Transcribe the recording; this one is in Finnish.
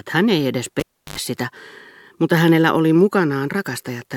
Hän ei edes sitä, mutta hänellä oli mukanaan rakastajattarensa.